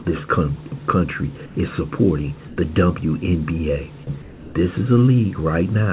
this con- country is supporting the WNBA. This is a league right now